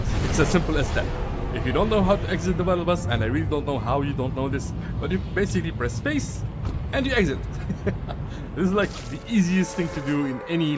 It's as simple as that. If you don't know how to exit the battle bus, and I really don't know how you don't know this, but you basically press space and you exit. this is like the easiest thing to do in any